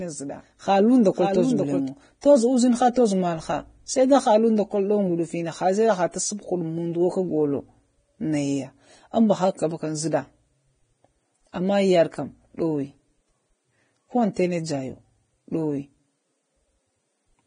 na zuɗa, ha lunz da kolo to zu ghulmgyo, tozu uzinha tozu malha, saida ha ondaida kol ɗowo ghudafini ŋba haba bakam zuɗa ŋ ma yaɗa kham ɗow yo ko əntanə jayio ɗuwe